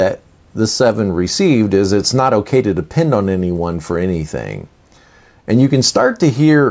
that the seven received is it's not okay to depend on anyone for anything. And you can start to hear,